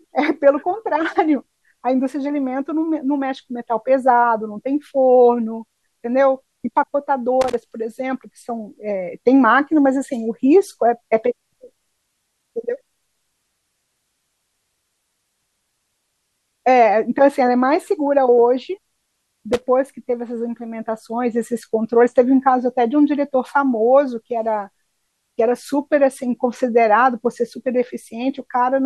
é pelo contrário. A indústria de alimento não, me- não mexe com metal pesado, não tem forno, entendeu? Empacotadoras, por exemplo, que são, é, tem máquina, mas assim, o risco é, é pequeno, entendeu? É, então, assim, ela é mais segura hoje, depois que teve essas implementações, esses controles. Teve um caso até de um diretor famoso que era, que era super assim, considerado por ser super eficiente, o cara